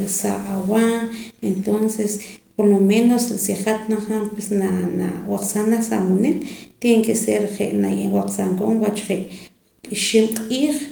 saa' awah entonces por lo menos si hat najaam nawaqsaam janaj sa amunil tiene ke ser je' nawaqsaam koon wach je'' ixib' q'iij